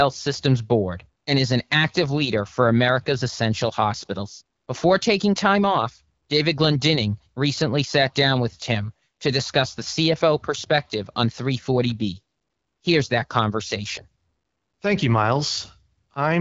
Health Systems Board, and is an active leader for America's essential hospitals. Before taking time off, David Glendinning recently sat down with Tim to discuss the CFO perspective on 340B. Here's that conversation. Thank you, Miles. I'm